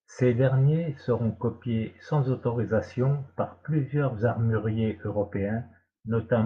Ces derniers seront copiés sans autorisation par plusieurs armuriers européens, notamment